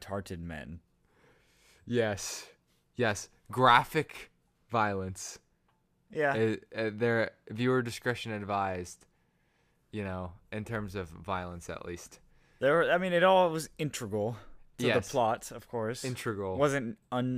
faint-hearted men. Yes, yes, graphic violence. Yeah. Uh, their viewer discretion advised, you know, in terms of violence at least. There were, I mean it all was integral to yes. the plot, of course. Integral. It wasn't un